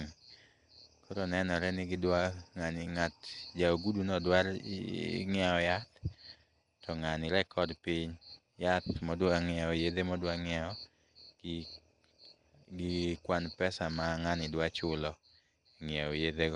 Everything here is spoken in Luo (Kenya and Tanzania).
ni. Koro nenore ni gidwa ng'ani ng'at ja oguduno dwa nyiewo yath, to ng'ani record piny, yath modwa ng'iewo yedhe modwa ng'iewo gi kwan pesa ma ng'ani dwa chulo ngiewo yedhe